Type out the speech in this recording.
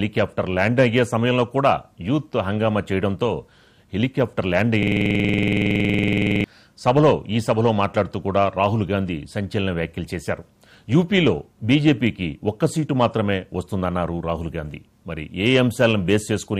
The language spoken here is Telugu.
హెలికాప్టర్ ల్యాండ్ అయ్యే సమయంలో కూడా యూత్ హంగామా చేయడంతో హెలికాప్టర్ ల్యాండ్ సభలో ఈ సభలో మాట్లాడుతూ కూడా రాహుల్ గాంధీ సంచలన వ్యాఖ్యలు చేశారు యూపీలో బీజేపీకి ఒక్క సీటు మాత్రమే వస్తుందన్నారు రాహుల్ గాంధీ మరి ఏ అంశాలను బేస్ చేసుకుని